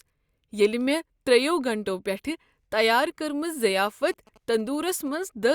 ییٚلہ مےٚ ترٛیٚیو گنٹو پیٹھٕ تیار کٔرمٕژ ضیافت تندورس منٛز